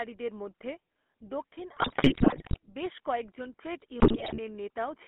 মধ্যে দক্ষিণ আফ্রিকার বেশ কয়েকজন ট্রেড ইউনিয়নের নেতাও